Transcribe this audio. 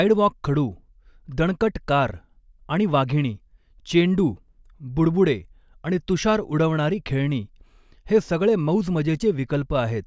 Sidewalk खडू, दणकट car आणि वाघिणी, चेंडू, बुडबुडे आणि तुषार उडवणारी खेळणी हे सगळे मौजमजेचे विकल्प आहेत.